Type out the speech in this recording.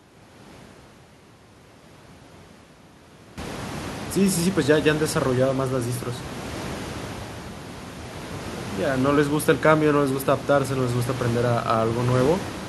Sí, sí, sí, pues ya, ya han desarrollado más las distros. Ya, no les gusta el cambio, no les gusta adaptarse, no les gusta aprender a, a algo nuevo.